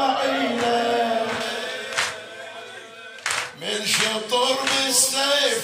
مقطعينة من شطور بالسيف